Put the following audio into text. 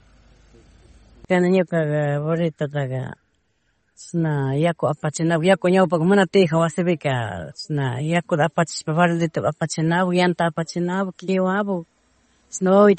(-) Ñukaga burritota, chashna yaku apachinapak, yaku ñawpaka mana tiyajika wasipika chishna yakuta apachishpa baldeta apachishba valdeta apachish, yanta apachinabuk kiwapuk, chishna wawitu